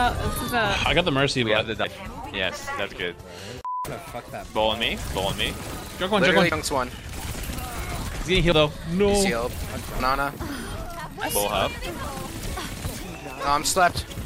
Oh, a... I got the mercy. We have the dive. Yes, that's good. What a fuck that. Bow on me. Bow on me. Junk one. Literally junk one. junks one. He's getting healed though. No. He's healed. Come Bow half. I'm slept.